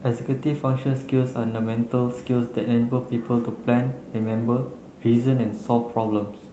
executive function skills are the mental skills that enable people to plan remember reason and solve problems